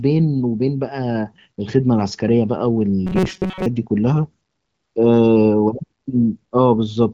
بين وبين بقى الخدمة العسكرية بقى والجيش والحاجات دي كلها آه ولكن اه بالظبط